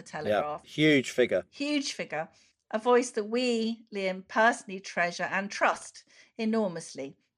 Telegraph. Yeah, huge figure. Huge figure. A voice that we, Liam, personally treasure and trust enormously.